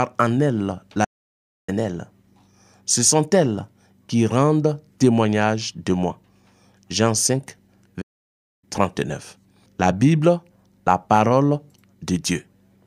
en elles la éternelle. Ce sont elles qui rendent témoignage de moi. Jean 5, 39. La Bible, la parole de Dieu.